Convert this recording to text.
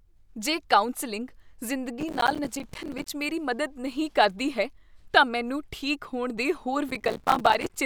ਜੇ ਕਾਉਂਸਲਿੰਗ ਜ਼ਿੰਦਗੀ ਨਾਲ ਨਜਿੱਠਣ ਵਿੱਚ ਮੇਰੀ ਮਦਦ ਨਹੀਂ ਕਰਦੀ ਹੈ ਤਾਂ ਮੈਨੂੰ ਠੀਕ ਹੋਣ ਦੇ ਹੋਰ ਵਿਕਲਪਾਂ ਬਾਰੇ